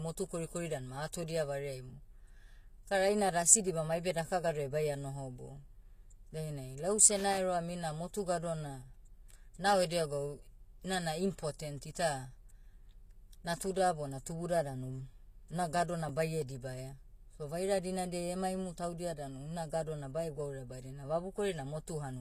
motu korikori danma atodia vareaimu. Kara ainada asi dibamai aibe daka gadoai baia nohobou. Dainai lause naeroam ina motu gado na, nao edia gwau, inana important ita, natuda bona tubuda danu, na gado na baie dibaia. So vaira dinadiai emaimu taudia danu ina gado na bae gwauraia badina vabukori na motu hanuana.